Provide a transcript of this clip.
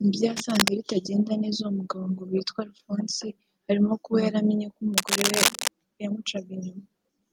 Mubyo yasanze bitagenda neza uwo mugabo ngo witwa Alphonse harimo kuba yaramenye ko umugore yamucaga inyuma